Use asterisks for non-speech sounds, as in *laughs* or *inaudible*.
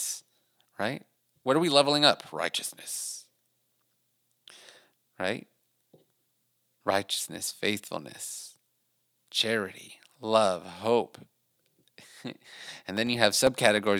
right? What are we leveling up? Righteousness. Right? righteousness, faithfulness, charity, love, hope. *laughs* and then you have subcategories